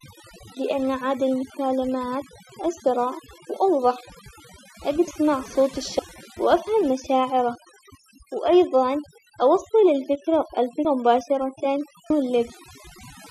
لأن عاد المكالمات أسرع وأوضح، اقدر أسمع صوت الشخص وأفهم مشاعره وأيضاً أوصل الفكرة الفكرة مباشرة بدون لبس،